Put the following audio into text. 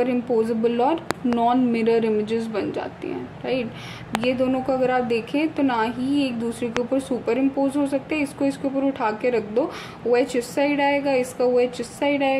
imposable और non mirror images बन जाती हैं राइट ये दोनों को अगर आप देखें तो ना ही एक दूसरे के ऊपर सुपर इम्पोज हो सकते हैं इसको इसके ऊपर उठा के रख दो ओ एच इस साइड आएगा इसका ओ एच इस साइड आएगा